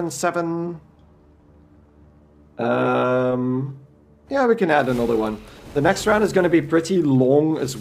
7... Um, yeah, we can add another one. The next round is going to be pretty long as